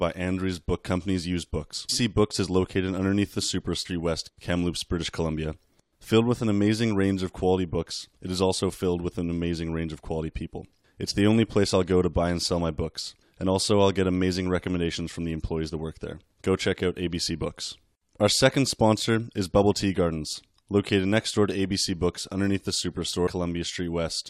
by Andrews Book Company's used books. ABC Books is located underneath the Superstore Street West, Kamloops, British Columbia. Filled with an amazing range of quality books, it is also filled with an amazing range of quality people. It's the only place I'll go to buy and sell my books, and also I'll get amazing recommendations from the employees that work there. Go check out ABC Books. Our second sponsor is Bubble Tea Gardens located next door to ABC Books underneath the Superstore Columbia Street West,